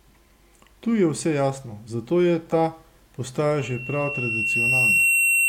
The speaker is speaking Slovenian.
Tu je vse jasno, zato je ta postaja že prav tradicionalna.